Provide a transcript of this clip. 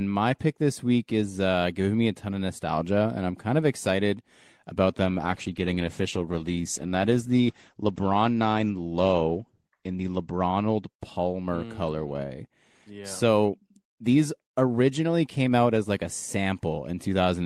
my pick this week is uh, giving me a ton of nostalgia, and I'm kind of excited about them actually getting an official release. And that is the LeBron Nine Low in the LeBronald Palmer mm. colorway. Yeah. So these originally came out as like a sample in